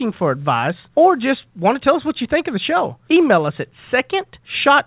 for advice, or just want to tell us what you think of the show, email us at secondshotcast